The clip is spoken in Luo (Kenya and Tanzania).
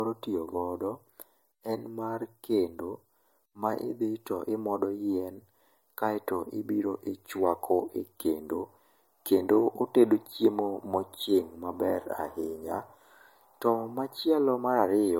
thoro tiyo godo en mar kendo ma idhito imodo yien, kaeto ibiro ichuako kendo , kendo otedo chiemo mochwiny maber ahinya. To machielo mar ariyo